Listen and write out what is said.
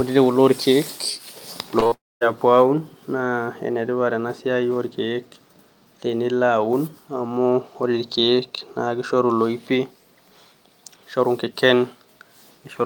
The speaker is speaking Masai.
orkiek lopoitoi apuo aun na enetipat enasiai orkiek tenilo aun amu ore irkiek na kishoru loipi, nishoru nkiken nishoru